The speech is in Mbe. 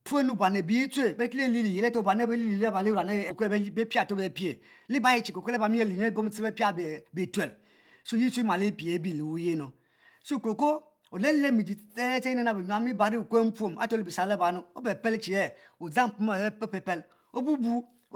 ofuenn buan abeyi tue bare ki lie are buan iruan bere li liee laba cocoa bepie areto bepie otuen buan abeyi lue beriki liue la ba le auan aye ye tu epie are be pie li ba ayi lue so nue chi mmal mpiebe so ye tue immoe pie bie lewuye nu lem lem bi ste ste enab nab nyuam ibaro ikuo mpuom obu bu